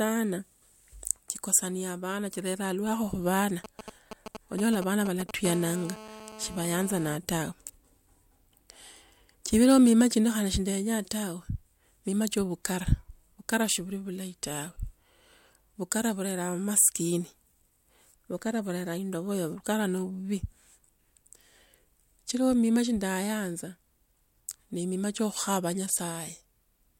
sana tsikosania abana tsireraa uluheko khubana onyola abana balatuyanga shibanyanzanga tawe chili neemima chino khandi sindeenyaa tawe miima chio bukara bukara shibuli bulahi tawe bukura bsieraa bumaskini bukura bsheraa indobugobu bukara nobubii chiloho emiima chia ndayanza neemima chia khukhaba nyasaye